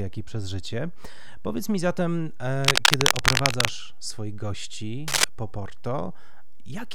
jak i przez życie. Powiedz mi zatem, e, kiedy oprowadzasz swoich gości po Porto, jakie